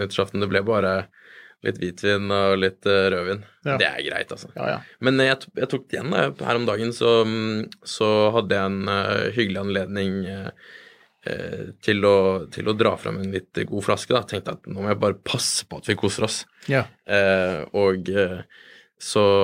nyttårsaften. Det ble bare Litt hvitvin og litt eh, rødvin. Ja. Det er greit, altså. Ja, ja. Men jeg, jeg, tok det igjen her om dagen, så, mm, så hadde jeg en uh, hyggelig anledning uh, til, å, til, å, dra fram en litt god flaske. da. Tenkte at nå må jeg bare passe på at vi koser oss. Uh, og så,